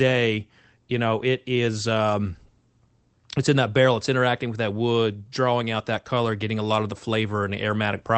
day, you know, it is. Um, it's in that barrel. It's interacting with that wood, drawing out that color, getting a lot of the flavor and the aromatic